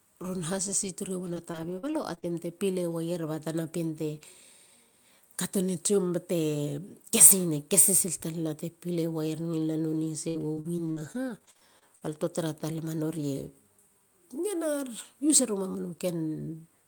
hasisi tori wana tabi. Balo ateim te pilewer ba tana pien te katona tsiom batekesina. kesi sil talana te pile waier ngilina nonei has e ga win. na ha balte tara talam a nori e use eru mamanu ken